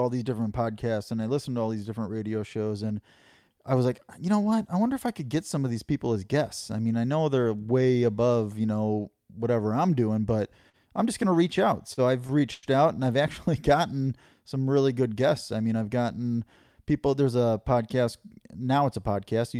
all these different podcasts and I listened to all these different radio shows and I was like, you know what? I wonder if I could get some of these people as guests. I mean, I know they're way above, you know, whatever I'm doing, but I'm just going to reach out. So I've reached out and I've actually gotten some really good guests. I mean, I've gotten people there's a podcast now it's a podcast it